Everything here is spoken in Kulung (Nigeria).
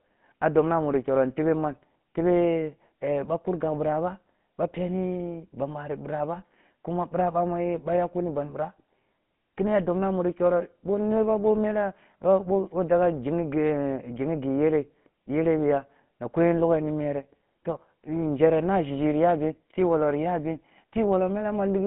a dobna a muri keroh ni tebe man, tebe, eh ba kur gagh ɓiraba, ɓa peni ban ɓari ɓiraba, kuma ɓira ɓa mu ba yak kuni ban ɓira, kiniyi a duba muri keroh ri, ɓo neba mela ɓo ghiyi ghi, ghiyi ghi yebe, yebe bi ya, na ko yen highe ni mere, toh, eh nȝhere nah ȝhiȝhi ya be, tgh wolori ya be tigh wolo mela ma lighe